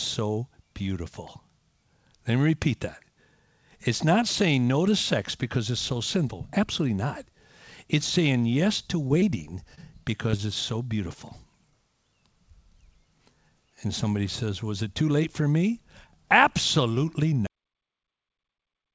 so beautiful. Let me repeat that. It's not saying no to sex because it's so sinful. Absolutely not. It's saying yes to waiting because it's so beautiful. And somebody says, Was it too late for me? Absolutely not.